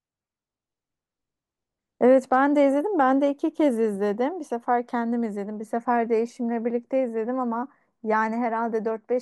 Evet ben de izledim. Ben de iki kez izledim. Bir sefer kendim izledim. Bir sefer de eşimle birlikte izledim ama yani herhalde dört beş